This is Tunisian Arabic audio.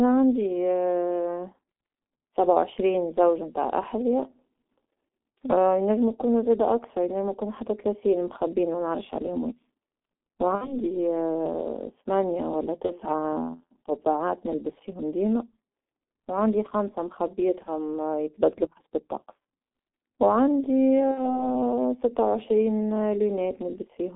انا عندي سبعة وعشرين زوجة متاع أحذية، ينجمو يكونو زادة أكثر ينجمو يكونو حتى ثلاثين مخبين ما نعرفش عليهم وين، وعندي ثمانية ولا تسعة قبعات نلبس فيهم ديما، وعندي خمسة مخبيتهم يتبادلوا حسب الطقس، وعندي ستة وعشرين نظرات نلبس فيهم.